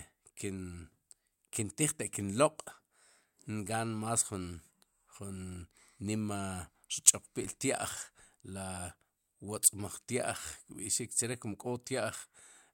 kin kintij teq kin loq' nqaan más jun jun nima rch'oqpi'l tya'j la wotz'maj tya'j kb'ixik chre, kun k'o tya'j